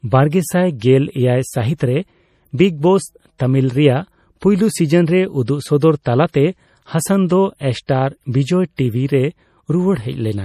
ᱵᱟᱨᱜᱮᱥᱟᱭ ᱜᱮᱞ ᱮᱭᱟᱭ ᱥᱟ.ᱦᱤᱛ ᱨᱮ ᱵᱤᱜᱽ ᱵᱚᱥ ᱛᱟᱢᱤᱞ ᱨᱮᱭᱟᱜ ᱯᱩᱭᱞᱩ ᱥᱤᱡᱚᱱ ᱨᱮ ᱩᱫᱩᱜᱥᱚᱫᱚᱨ ᱛᱟᱞᱟᱛᱮ ᱦᱟᱥᱟᱱ ᱫᱚ ᱮᱥᱴᱟᱨ ᱵᱤᱡᱚᱭ ᱴᱤᱵᱷᱤ ᱨᱮᱭ ᱨᱩᱣᱟᱹᱲ ᱦᱮᱡ ᱞᱮᱱᱟ